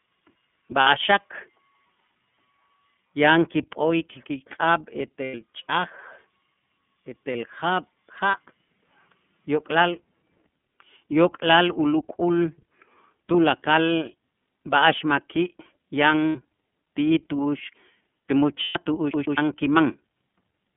b'a'ax xak yan kip'o'ik kik'ab' etel ch'aj etel jab' ja' yok'lal, yok'lal uluk'ul tulakal b'a'ax ma' ki' yan ti'ij tu'ux tinmächaj tu'ux tan kiman.